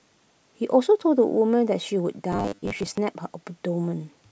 he also told the woman that she would die if he stabbed her abdomen